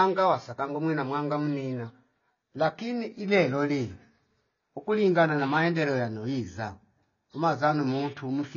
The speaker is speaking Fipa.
mwangawa wasakango mwina mwanga mnina lakini ile loli ukilingana na maendelo yanowiza umazanu muntu mufipa